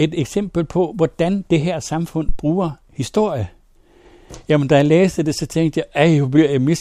et eksempel på, hvordan det her samfund bruger historie. Jamen, da jeg læste det, så tænkte jeg, at jeg bliver